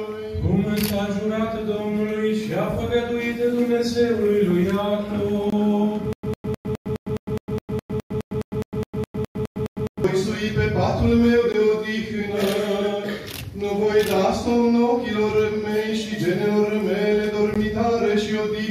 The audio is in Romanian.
Cum s-a jurat Domnului și a făgăduit de Dumnezeului lui Iacob. voi sui pe patul meu de odihnă. Nu voi da somn ochilor mei și genelor mele, dormitare și